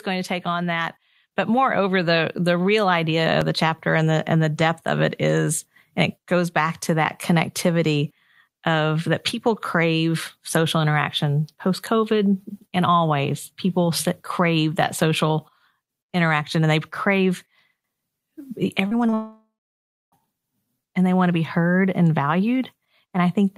going to take on that. But moreover, the the real idea of the chapter and the and the depth of it is, and it goes back to that connectivity of that people crave social interaction post COVID and always. People crave that social interaction and they crave, everyone and they want to be heard and valued. And I think